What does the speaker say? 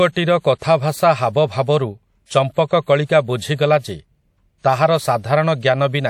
ଲୋକଟିର କଥାଭାଷା ହାବଭାବରୁ ଚମ୍ପକକଳିକା ବୁଝିଗଲା ଯେ, ତାହାର ସାଧାରଣ ଜ୍ଞାନ ବି